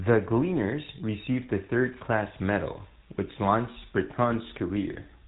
"The Gleaners" received a third class medal, which launched Breton's career.